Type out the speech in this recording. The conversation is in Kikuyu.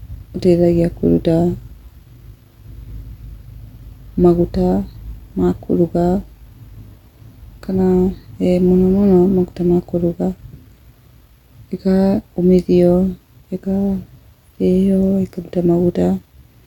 ũteithagia kũruta maguta makũruga, kana mũno mũno makũruga, ĩkomithio ĩkaruta maguta,